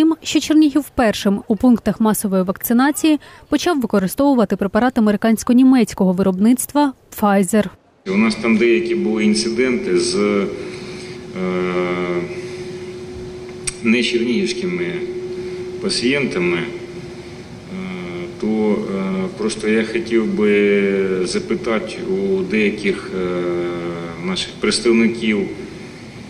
тим, що Чернігів першим у пунктах масової вакцинації почав використовувати препарат американсько-німецького виробництва Pfizer. У нас там деякі були інциденти з е, не чернігівськими пацієнтами, е, то е, Просто я хотів би запитати у деяких е, наших представників е,